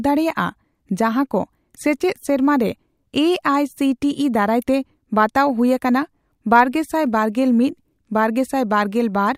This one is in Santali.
ᱫᱟᱲᱮᱭᱟᱜᱼᱟ ᱡᱟᱦᱟᱸᱠᱚ ᱥᱮᱪᱮᱫ ᱥᱮᱨᱢᱟᱨᱮ A I C T E ᱫᱟᱨᱟᱭᱛᱮ ᱵᱟᱛᱟᱣ ᱦᱩᱭ ᱟᱠᱟᱱᱟ ᱵᱟᱨᱜᱮᱥᱟᱭ ᱵᱟᱨᱜᱮᱞ ᱢᱤᱛᱼ ᱵᱟᱨᱜᱮᱥᱟᱭ ᱵᱟᱨᱜᱮᱞ ᱵᱟᱨ